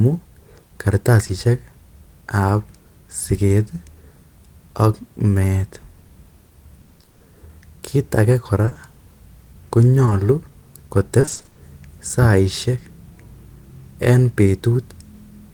kartasishek ab siket ak meet kit ake kora konyolu kotes saaishek en betut